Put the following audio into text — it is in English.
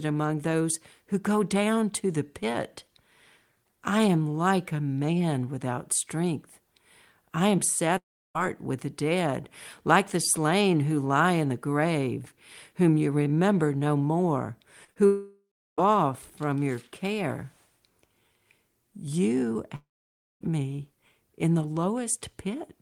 among those who go down to the pit. I am like a man without strength. I am set apart with the dead, like the slain who lie in the grave, whom you remember no more who off from your care. You me in the lowest pit,